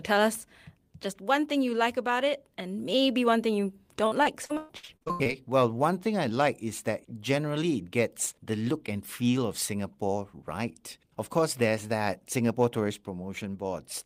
tell us just one thing you like about it, and maybe one thing you don't like so much? Okay, well, one thing I like is that generally it gets the look and feel of Singapore right. Of course, there's that Singapore Tourist Promotion Board